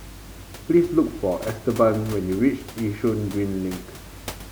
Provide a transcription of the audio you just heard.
please look for Esteban when you reach Yishun Green Link